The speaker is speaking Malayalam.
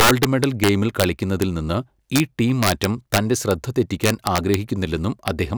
ഗോൾഡ് മെഡൽ ഗെയിമിൽ കളിക്കുന്നതിൽ നിന്ന് ഈ ടീംമാറ്റം തന്റെ ശ്രദ്ധ തെറ്റിക്കാൻ ആഗ്രഹിക്കുന്നില്ലെന്നും അദ്ദേഹം